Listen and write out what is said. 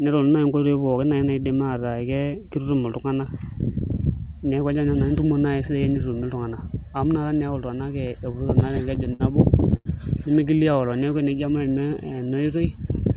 nirori naai nkoitoi pookin naidimi ataa kitutum iltung'anak naa entumo naai esidai enitutumi iltung'anak amu nakata naa eeku iltung'anak epoito naa tenkeju nabo nemigili aoro neeku teneji maima ena oitoi